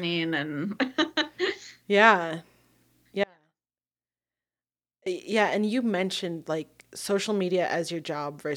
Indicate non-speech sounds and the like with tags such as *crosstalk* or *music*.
listening and. *laughs* yeah. yeah. yeah yeah, and you mentioned like social media as your job